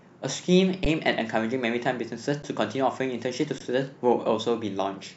a scheme aimed at encouraging maritime businesses to continue offering internships to students will also be launch